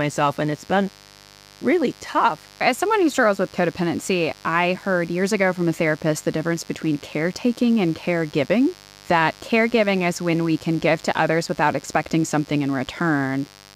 myself. And it's been really tough. As someone who struggles with codependency, I heard years ago from a therapist the difference between caretaking and caregiving. That caregiving is when we can give to others without expecting something in return.